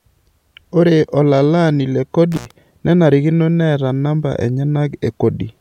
Ore olalaani le kodi nenarikino neeta namba enyana e kodi.